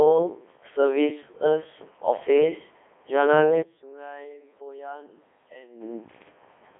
Services Office Jalan Sungei Poyan and